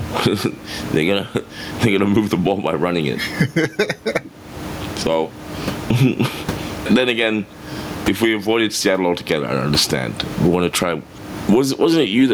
they're gonna they're gonna move the ball by running it. so then again, if we avoided Seattle altogether, I understand. We want to try was wasn't it you that